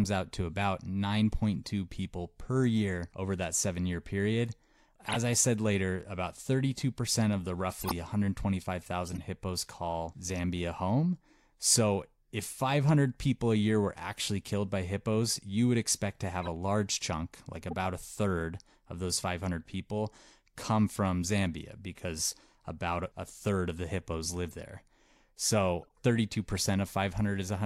out to about 9.2 people per year over that seven year period. As I said later, about 32% of the roughly 125,000 hippos call Zambia home. So if 500 people a year were actually killed by hippos, you would expect to have a large chunk, like about a third of those 500 people, come from Zambia because about a third of the hippos live there. So 32% of 500 is